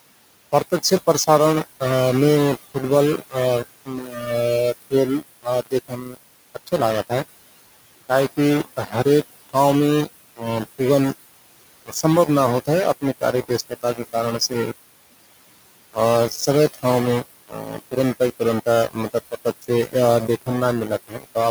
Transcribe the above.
प्रतक्ष प्रसारण मे फुटवल खेल देखन अच्छो लागत हय । काहे कि हरेक ठाउँमे पुगन सम्भव ना होत हय अपने कार्य व्यस्तताके कारण से अ सवय ठाउंमे तुरन्तयक तुरुन्ता मतलव प्रतक्ष देखन ना मिलत हय । तओ